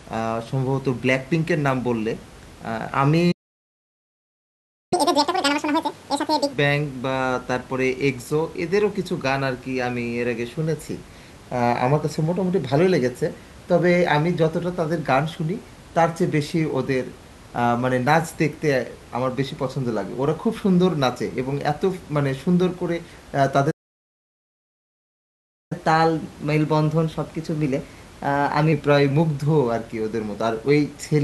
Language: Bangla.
আহ, সম্ভবত ব্ল্যাক পিঙ্কের নাম বললে আহ, আমি এদের দু একটা করে গান আমার শোনা হয়েছে এর সাথে বিগ ব্যাং বা তারপরে এক্সো এদেরও কিছু গান আর কি আমি এর আগে শুনেছি আহ, আমার কাছে মোটামুটি ভালোই লেগেছে তবে আমি যতটা তাদের গান শুনি তার চেয়ে বেশি ওদের আহ, মানে নাচ দেখতে আমার বেশি পছন্দ লাগে ওরা খুব সুন্দর নাচে এবং এত মানে সুন্দর করে আহ, তাদের তাল মেলবন্ধন সব কিছু মিলে আহ, আমি প্রায় মুগ্ধ আর কি ওদের মতো আর ওই ছেলে